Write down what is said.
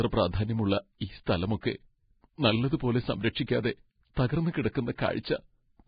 ചരിത്രപ്രാധാന്യമുള്ള ഈ സ്ഥലമൊക്കെ നല്ലതുപോലെ സംരക്ഷിക്കാതെ തകർന്ന് കിടക്കുന്ന കാഴ്ച